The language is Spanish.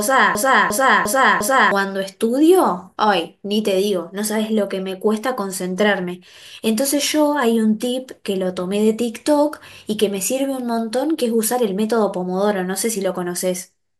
cosas, Cuando estudio, ay, ni te digo, no sabes lo que me cuesta concentrarme. Entonces yo hay un tip que lo tomé de TikTok y que me sirve un montón, que es usar el método Pomodoro, no sé si lo conoces.